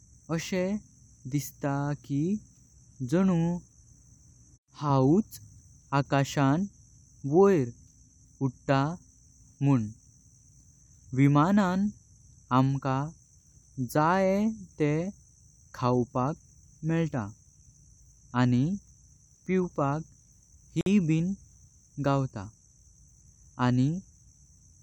असे दिसता की जानू हाच आकाशान वयर उडता मून। विमानान अहमका जायें तेह खावपाक मेलता आणि पीवपाक ही बिन गावता। आणि